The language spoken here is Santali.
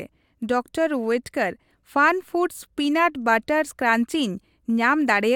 ᱰᱤᱟᱨ ᱳᱭᱮᱴᱠᱮᱨ ᱯᱷᱟᱱᱯᱷᱩᱰᱚᱥ ᱚᱭᱱᱟᱴ ᱵᱟᱨᱟᱴ ᱠᱨᱟᱣ ᱤᱧ ᱧᱟᱢ